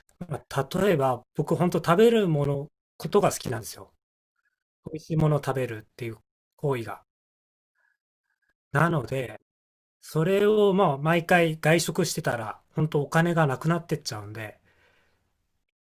まあ例えば、僕、本当食べるもの、ことが好きなんですよ。美味しいものを食べるっていう行為が。なので、それをまあ毎回外食してたら、本当お金がなくなってっちゃうんで、